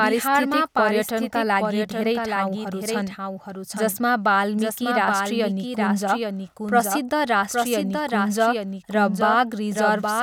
बिहारमा पारिस्थितिक पर्यटनका लागि धेरै ठाउँहरू छन्, जसमा वाल्मीकि राष्ट्रिय निकुञ्ज, प्रसिद्ध राष्ट्रिय निकुञ्ज र बाघ